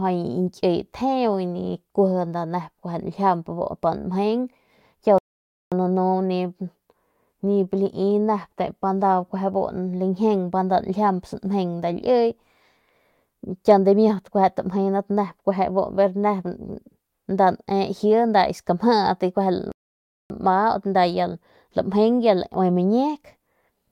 mja ki kiy tjeu pa nljiamp samjeng nda liy y kiau kueje tamjenat dimiut nep kueje nda ne ji nda ki skamjit laue ya nda lamaut y ya